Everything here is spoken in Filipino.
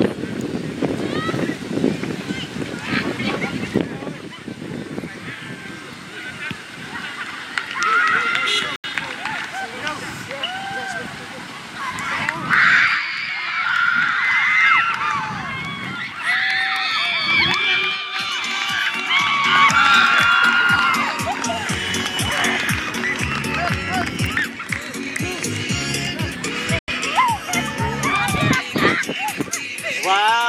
Wow! Wala.